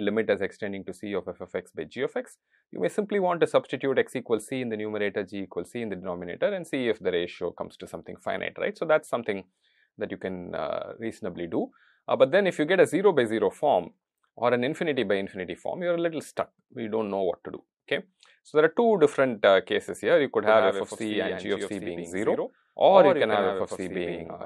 limit as extending to c of f of x by g of x? You may simply want to substitute x equals c in the numerator, g equals c in the denominator and see if the ratio comes to something finite, right? So, that's something that you can uh, reasonably do. Uh, but then if you get a 0 by 0 form or an infinity by infinity form, you're a little stuck. You don't know what to do, okay? So there are two different uh, cases here. You could have f of c and g of c being 0 or you can have f of c being uh,